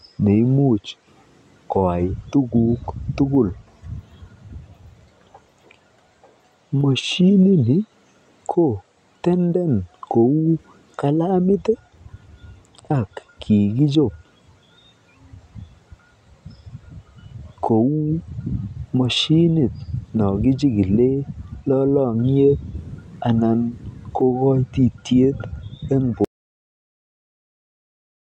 neimuch koyai tuguk tugul, moshinini koo tenden kou kalamit ii ak kikichop kou moshinit nokichikilen lolongyet anan ko koititiet eng